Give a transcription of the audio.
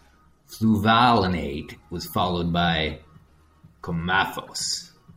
Fluvalinate was followed by coumaphos.